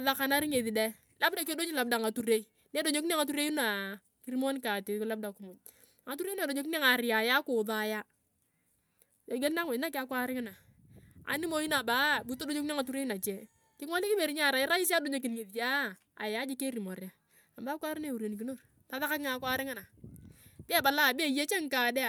asakanari ngesi deng labda kedonyi labda ngaturei, naedonyokinio ngaturei nua kirimo nika ati labda kimuj ngaturei nu naedonyokinio labda ngareria yea kiusaea togeliunea akimuj nakeng akwaar ngina ani moi naboa bo todonyokinio ngaturei nache kingolik ibore niarai rais adonyokini ngesia aya jik erimorea anibo akwaar na eurenikinor tasakak ngae akwaar ngina, be ebalaa be eya cha ngika dea